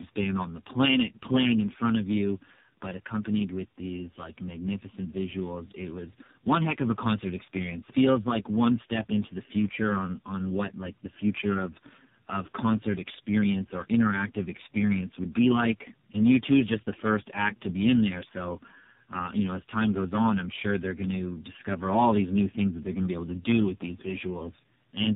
band on the planet playing in front of you but accompanied with these like magnificent visuals. It was one heck of a concert experience. Feels like one step into the future on on what like the future of of concert experience or interactive experience would be like. And U2 is just the first act to be in there, so uh, you know, as time goes on, I'm sure they're going to discover all these new things that they're going to be able to do with these visuals. And